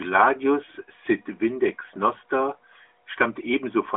„Gladius sit vindex noster“ stammt ebenso von